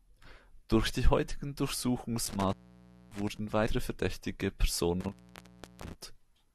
Durch die heutigen Durchsuchungsmaßnahmen wurden weitere verdächtige Personen bekannt.